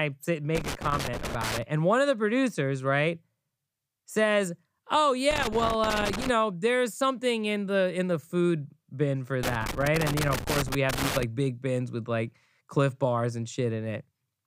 I make a comment about it. And one of the producers, right, says, "Oh yeah, well, uh, you know, there's something in the in the food bin for that, right?" And you know, of course, we have these like big bins with like Clif bars and shit in it.